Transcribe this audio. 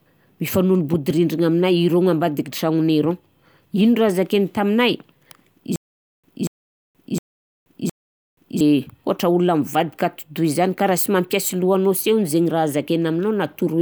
mifanila-bodirindrigna aminay io rôgna ambadika tragnonay rô. Ino raha nozakainy taminahy? ohatra olona mivadik'atidoha zany ka raha sy mampiasa loha anao se hony zaigny raha zakaina aminao na